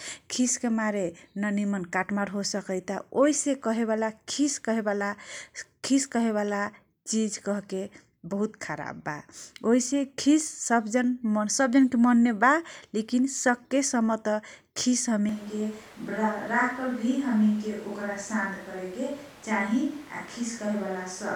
। खिसके मारे नमिम्न कातमार होसकइतबा । ओइसे कहेवाला, खीस कहेके चीज बहुत्त खराब बा । ओहीसे खीस सब जनके मनमे बा । सकेसम्म तँ खीस हमिनके राखल भी ओकरा शान्त करेके चाही । आ खिस कहेवाला